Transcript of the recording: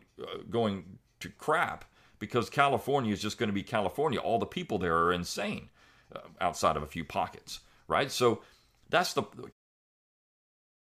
uh, going to crap because California is just going to be California. All the people there are insane, uh, outside of a few pockets, right? So that's the California reflects the, reflects